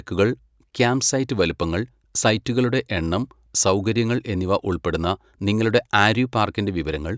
നിരക്കുകൾ, ക്യാമ്പ്സൈറ്റ് വലുപ്പങ്ങൾ, സൈറ്റുകളുടെ എണ്ണം, സൗകര്യങ്ങൾ എന്നിവ ഉൾപ്പെടുന്ന നിങ്ങളുടെ ആര്വി പാർക്കിന്റെ വിവരങ്ങൾ